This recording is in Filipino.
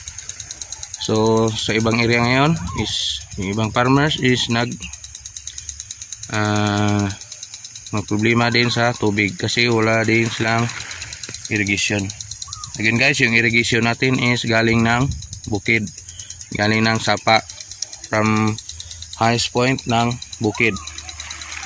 so sa ibang area ngayon is yung ibang farmers is nag uh, ah, problema din sa tubig kasi wala din silang irrigation again guys yung irrigation natin is galing ng bukid galing ng sapa from highest point ng bukid